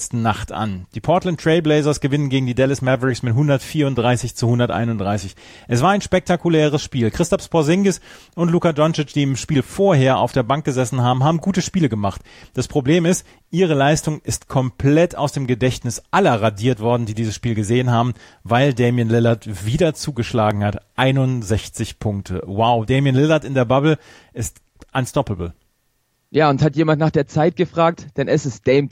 letzten Nacht an. Die Portland Trailblazers gewinnen gegen die Dallas Mavericks mit 134 zu 131. Es war ein spektakuläres Spiel. Christoph Porzingis und Luka Doncic, die im Spiel vorher auf der Bank gesessen haben, haben gute Spiele gemacht. Das Problem ist, ihre Leistung ist komplett aus dem Gedächtnis aller radiert worden, die dieses Spiel gesehen haben, weil Damian Lillard wieder zugeschlagen hat. 61 Punkte. Wow, Damian Lillard in der Bubble ist unstoppable. Ja, und hat jemand nach der Zeit gefragt, denn es ist Dame